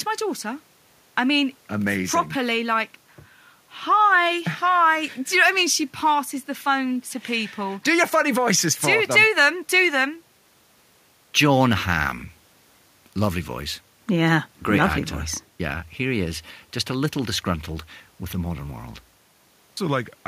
to my daughter? I mean, amazing. Properly, like hi, hi. Do you know what I mean? She passes the phone to people. Do your funny voices for do, them. Do them, do them. Jon Hamm. Lovely voice. Yeah. Great lovely actor. voice. Yeah, here he is, just a little disgruntled with the modern world. So like